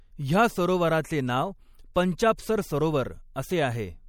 ह्या सरोवराचे नाव पंचाप्सर सरोवर असे आहे.